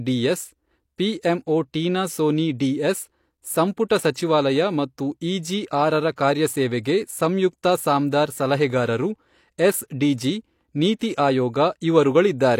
DS, PMO Tina Soni DS ಸಂಪುಟ ಸಚಿವಾಲಯ ಮತ್ತು ಇಜಿ ಆರರ ಕಾರ್ಯಸೇವೆಗೆ ಸಂಯುಕ್ತ ಸಾಮ್ದಾರ್ ಸಲಹೆಗಾರರು, ಎಸ್ ಡಿಜಿ, ನೀತಿ ಆಯೋಗ ಇವರುಗಳಿದ್ದಾರೆ.